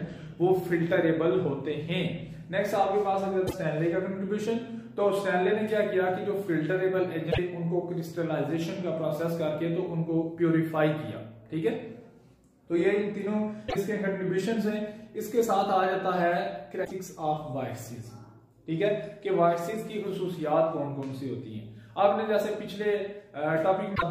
वो फिल्टरेबल होते हैं नेक्स्ट आपके पास आ जाता स्टैनले का कंट्रीब्यूशन तो स्टैनले ने क्या किया कि जो फिल्टरेबल उनको क्रिस्टलाइजेशन का प्रोसेस करके तो उनको प्योरीफाई किया ठीक है तो ये इन तीनों साइंटिस्ट के कंट्रीब्यूशन हैं इसके साथ आ जाता है करेक्टरिस्टिक्स ऑफ वायरसेस ठीक है कि वायरसेस की खसूसियात कौन कौन सी होती हैं आपने जैसे पिछले टॉपिक ऑफ